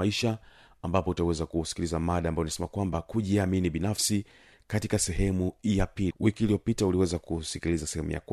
maisha ambapo utaweza kusikiliza mada ambayo inasema kwamba kujiamini binafsi katika sehemu ya pili wiki iliyopita uliweza kusikiliza sehemu ya